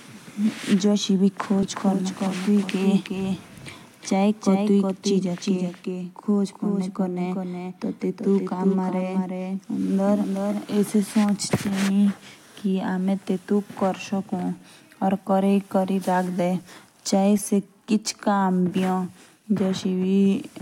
जेएस एबि खोज क्रने कटुई चीज के। चाये कटुई चीज की। टी तेटुक हमारे एंड्र ईएसआई सोच ची कि हमें तेटुक करे शकु।